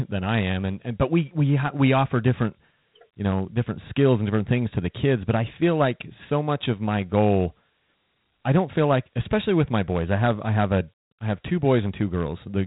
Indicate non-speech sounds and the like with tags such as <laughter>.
<laughs> than I am, and, and but we we ha- we offer different you know different skills and different things to the kids, but I feel like so much of my goal, I don't feel like, especially with my boys, I have I have a I have two boys and two girls. The